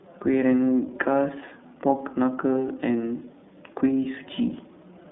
Kueh Rengas Pork Knuckle and Kuih Suji